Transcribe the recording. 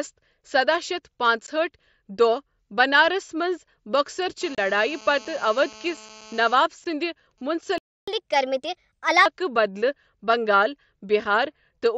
سداہ شیتھ پانٛژہأٹھ دوہ بنارسس منز بکسر چہِ لڑایہ پتہٕ اودھ كِس نواب سُندِ منصلق كرِمتہِ علاقہٕ بدلہٕ بنگال، بہار تہٕ